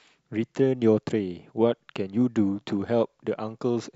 return your tray what can you do to help the uncles